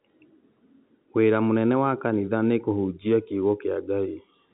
wĩra mũnene wa kanitha nĩ kũhunjia kiugo kĩa Ngai